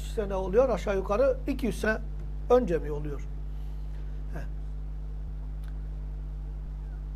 sene oluyor aşağı yukarı? 200 sene önce mi oluyor? He.